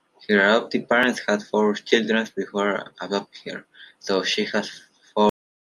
Her adoptive parents had four children before adopting her, so she has four